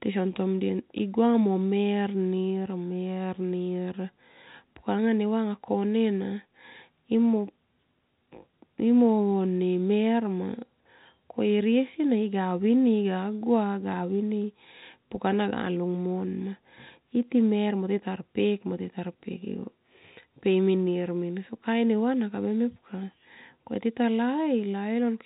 tiso nto mdien i gua mo mer nir mer nir puk anga neva anga kone na. I mo mer ma, ko e nesina iga vini i ga gua gavini pukana ga lungmon ma. I ti mo tita rpek pe i mi nir min. So kain neva ana kabe mepka. Ko tita lai tita lai lol